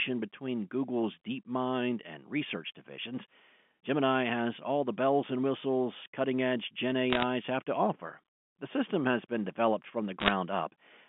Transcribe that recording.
between Google's DeepMind and research divisions, Gemini has all the bells and whistles cutting edge Gen AIs have to offer. The system has been developed from the ground up